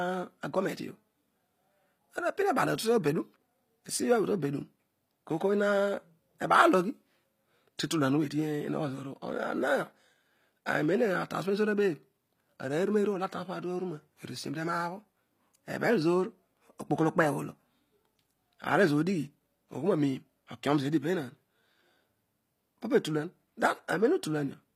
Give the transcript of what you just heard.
gometi obho hatii abui obaal atutobedum esibiabhe tobedum esi biabhe tobeduro kooy kooy na baal ologhi te bu etula obho eedi inogho zezaar obho. ebhel zezaal okpokiolo ukpe olo opopedular. anen etulq